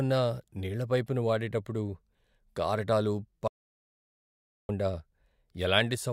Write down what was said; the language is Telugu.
నీళ్ళ పైపును వాడేటప్పుడు కారటాలు, జరగకుండా ఎలాంటి